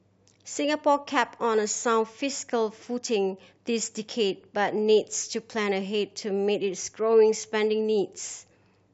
Singapore kept on a sound fiscal footing this decade but needs to plan ahead to meet its growing spending needs